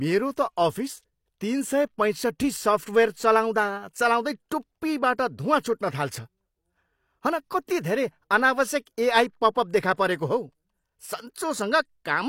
मेरो त अफिस तिन सय पैँसट्ठी सफ्टवेयर चलाउँदा चलाउँदै टुप्पीबाट धुँवा छुट्न थाल्छ। हन कति धेरै अनावश्यक एआई पपअप देखा परेको हौ। सन्चोसँग कामै